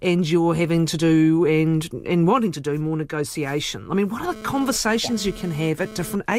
and you're having to do and and wanting to do more negotiation. I mean, what are the conversations you can have at different